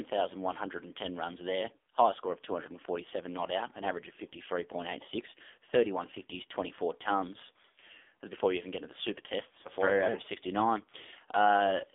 7,110 runs there, high score of 247 not out, an average of 53.86, 31 50s, 24 tons. As before you even get into the super tests. Before average 69. Uh,